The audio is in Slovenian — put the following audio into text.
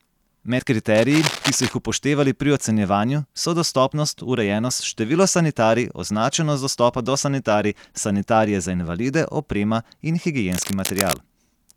Med kriteriji, ki so jih upoštevali pri ocenjevanju, so dostopnost, urejenost, število sanitarij, označenost dostopa do sanitarij, sanitarije za invalide, oprema in higienski material.